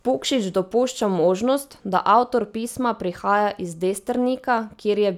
Pukšič dopušča možnost, da avtor pisma prihaja iz Destrnika, kjer je